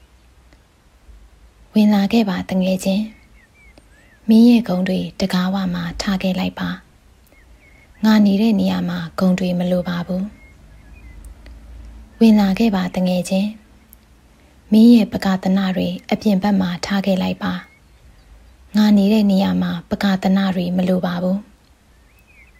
ဝင်လာခဲ့ပါတငယ်ချင်းမင်းရဲ့ဂုံတွေတကားဝမှာ ထားခဲ့လိုက်ပါ။ငါနေတဲ့နေရာမှာဂုံတွေမလိုပါဘူး။ဝင်လာခဲ့ပါတငယ်ချင်းမင်းရဲ့ပကာသနာတွေအပြင်ဘက်မှာထားခဲ့လိုက်ပါငါနေတဲ့နေရာမှာ ပကာသနာတွေမလိုပါဘူး